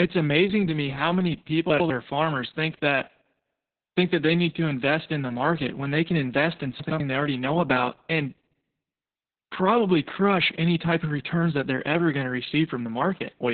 it's amazing to me how many people that are farmers think that think that they need to invest in the market when they can invest in something they already know about and probably crush any type of returns that they're ever going to receive from the market. Well,